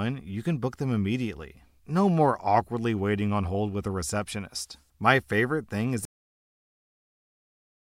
want, you can book them immediately. No more awkwardly waiting on hold with a receptionist. My favorite thing is